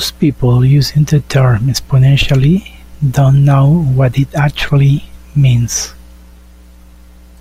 people using the term "exponentially" don't know what it actually means.